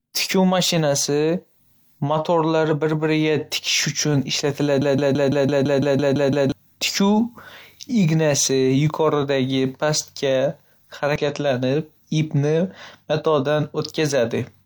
Tikuv mashinasi matolarni bir-biriga tikish uchun ishlatiladigan Tikuv ignasi yuqoridan pastga harakatlanib, ipni matodan o'tkazadi.